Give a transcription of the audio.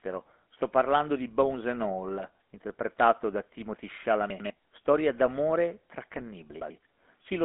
Sto parlando di Bones and All, interpretato da Timothy Chalamet, storia d'amore tra cannibali. Sì, lo